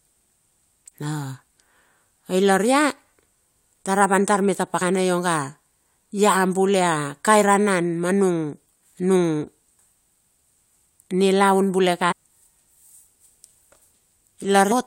Ha, ai lar ia tar a van tar me ta pakana ionga, ia bule a kairanan ma nung, nung, nilaun bule lar ot